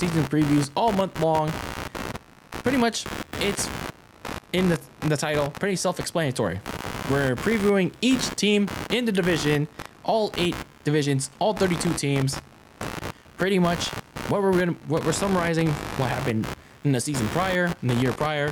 season previews all month long, pretty much it's in the, in the title, pretty self explanatory. We're previewing each team in the division, all eight divisions, all 32 teams. Pretty much what we're gonna, what we're summarizing what happened in the season prior, in the year prior,